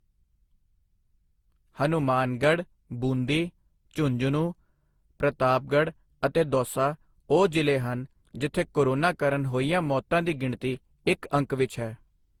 ਹਨੂੰਮਾਨਗੜ੍ਹ, ਬੂੰਦੀ, ਝੁੰਝਨੂ, ਪ੍ਰਤਾਪਗੜ ਅਤੇ ਦੌਸਾ ਉਹ ਜ਼ਿਲ੍ਹੇ ਹਨ ਜਿੱਥੇ ਕੋਰੋਨਾ ਕਾਰਨ ਹੋਈਆਂ ਮੌਤਾਂ ਦੀ ਗਿਣਤੀ ਇੱਕ ਅੰਕ ਵਿੱਚ ਹੈ।